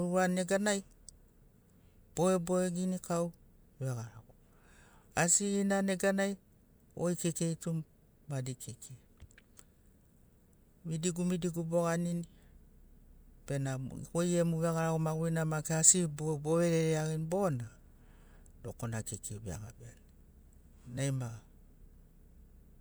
bourani neganai bogeboge ginikau vegarago asigina neganai goi kekei tu madi kekei midigu midigu boganini benamo goi gemu vegarago magurina maki asi boverere iagiani bona dokona kekei begabiani nai ma